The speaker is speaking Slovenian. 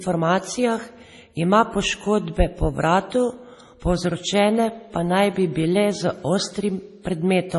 informacijah ima poškodbe po vratu, povzročene pa naj bi bile z ostrim predmetom.